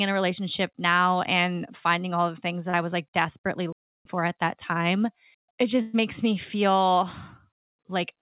in a relationship now and finding all the things that I was like desperately for at that time, it just makes me feel like